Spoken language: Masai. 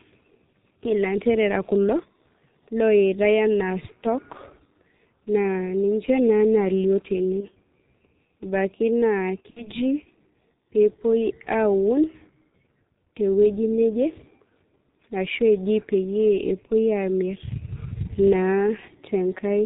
landerera kulo lapikitae ana stock na ninche na nalio tene ebaki na keji pepuoi aun tewueji neje ashu pepuoi amir tenkai